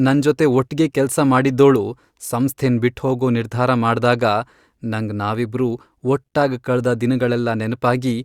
ನನ್ಜೊತೆ ಒಟ್ಗೆ ಕೆಲ್ಸ ಮಾಡಿದ್ದೋಳು ಸಂಸ್ಥೆನ್ ಬಿಟ್ಹೋಗೋ ನಿರ್ಧಾರ ಮಾಡ್ದಾಗ ನಂಗ್ ನಾವಿಬ್ರು ಒಟ್ಟಾಗ್ ಕಳ್ದ್ ದಿನಗಳೆಲ್ಲ ನೆನ್ಪಾಗಿ